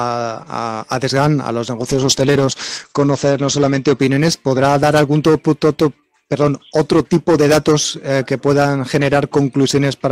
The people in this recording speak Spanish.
a, Desgan, a los negocios hosteleros, conocer no solamente opiniones, podrá dar algún otro tipo de datos eh, que puedan generar conclusiones para